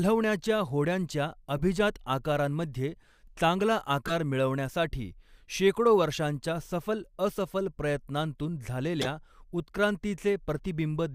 वल्हवण्याच्या होड्यांच्या अभिजात आकारांमध्ये चांगला आकार मिळवण्यासाठी शेकडो वर्षांच्या सफल असफल प्रयत्नांतून झालेल्या उत्क्रांतीचे प्रतिबिंब